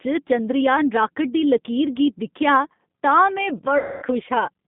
च चंद्रयान राकेट दी लकीर गी दिक्खेआ तां में बड़ा खुश हा।